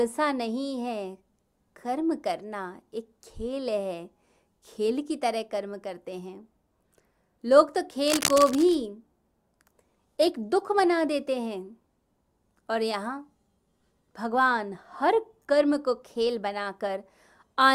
लालसा नहीं है कर्म करना एक खेल है खेल की तरह कर्म करते हैं लोग तो खेल को भी एक दुख बना देते हैं और यहाँ भगवान हर कर्म को खेल बनाकर